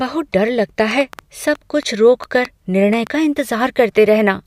बहुत डर लगता है सब कुछ रोक कर निर्णय का इंतजार करते रहना।